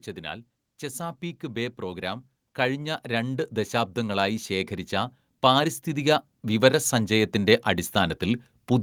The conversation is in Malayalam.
വർദ്ധിച്ചതിനാൽ ചെസാപീക്ക് ബേ പ്രോഗ്രാം കഴിഞ്ഞ രണ്ട് ദശാബ്ദങ്ങളായി ശേഖരിച്ച പാരിസ്ഥിതിക വിവരസഞ്ചയത്തിന്‍റെ അടിസ്ഥാനത്തിൽ